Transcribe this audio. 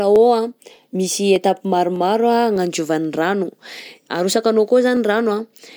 à eau misy étape maromaro agnadiovany rano, arotsakanao akao zany rano